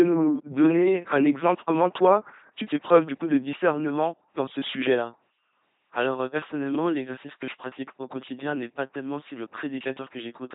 nous donner un exemple Comment toi, tu fais preuve du coup de discernement dans ce sujet-là alors euh, personnellement, l'exercice que je pratique au quotidien n'est pas tellement si le prédicateur que j'écoute